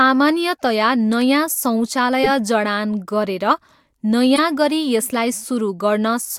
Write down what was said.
सामान्यतया नयाँ शौचालय जडान गरेर नयाँ गरी यसलाई सुरु गर्न